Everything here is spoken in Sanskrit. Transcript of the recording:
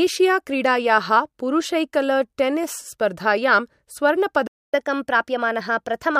एशिया क्रीडायाः पुरुषैकल टेन्निस् स्पर्धायां स्वर्णपदकं प्राप्यमानः प्रथमः